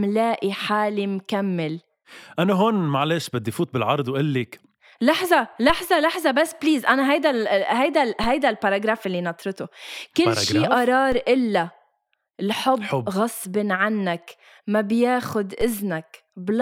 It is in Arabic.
لاقي حالي مكمل انا هون معلش بدي فوت بالعرض وقلك لك لحظة لحظة لحظة بس بليز أنا هيدا ال هيدا ال هيدا الباراجراف اللي نطرته كل شيء قرار إلا الحب حب. غصب عنك ما بياخد إذنك